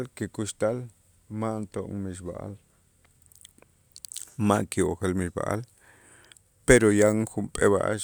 kikuxtal ma' anto'on mixb'a'al max kiwojel mixb'a'al, pero yan junp'ee b'a'ax